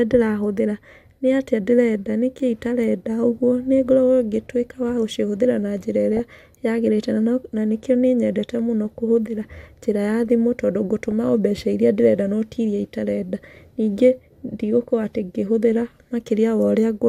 ndĩrahũthĩra, nĩ atĩa ndĩrenda, nĩkĩ itarenda, ũguo, nĩ ngoragwo ngĩtwĩka wa gũcihũthĩra na njĩra ĩrĩa yagĩrĩte, na no na nĩkĩo nĩ nyendete mũno kũhũthĩra njĩra ya thimũ, tondũ ngũtũma o mbeca iria ndĩrenda no tiria itarenda, nyingĩ ndĩgũkorwo atĩ ngĩhũthĩra makĩria ya ũrĩa